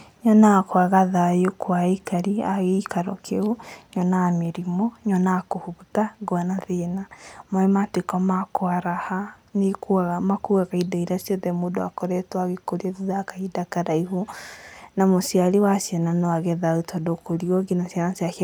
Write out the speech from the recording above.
Nyonaga kwaga thayũ kwa aikari a gĩikaro kĩu, nyonaga mĩrimũ, nyonaga kũhũta ngona thĩna, maĩ matuĩka ma kwaraha nĩikuaga makuaga indo iria ciothe mũndũ akoretwo agĩkũrĩria kahĩnda karaihu na mũciari wa ciana no age thayũ tondũ ekũrigwo nginya ciana ciake